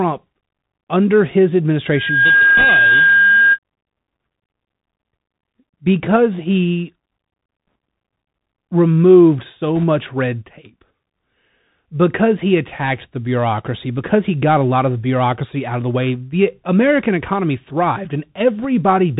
Trump under his administration because because he removed so much red tape because he attacked the bureaucracy, because he got a lot of the bureaucracy out of the way, the American economy thrived and everybody